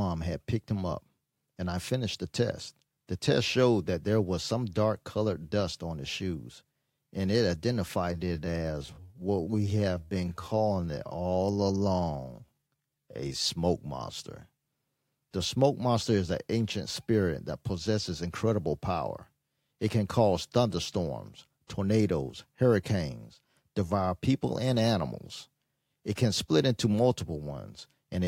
mom had picked him up, and I finished the test. The test showed that there was some dark colored dust on his shoes, and it identified it as what we have been calling it all along a smoke monster. The smoke monster is an ancient spirit that possesses incredible power. It can cause thunderstorms, tornadoes, hurricanes, devour people and animals. It can split into multiple ones, and